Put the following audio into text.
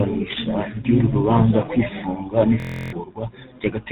iburanisha ry’uru rubanza kw’ifunga n’ifungurwa ry’agateganyo